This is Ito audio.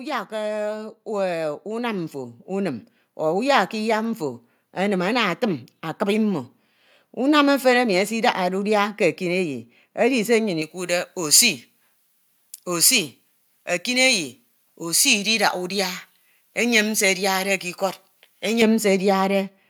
uyakke unam efen eyi edi se myin ikuudde osi, ekineyi osi ididaha udia, eyem se adiade ke ikod. eyem seadude